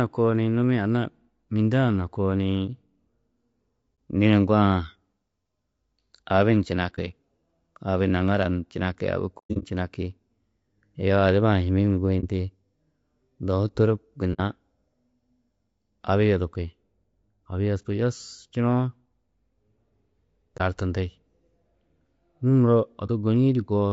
koo ni numi-ĩ anna mîndea na koo nii, dîne ŋgoo-ã abi ni činaki, abi naŋara ni činaki, abi kûdi ni činaki, yoo adiba-ã hîmmi ni guyindi, dohu tôrop gunna abi yodurki, abi yodurku yesčunoo tartindi. Nû muro odu gôni-ĩ du koo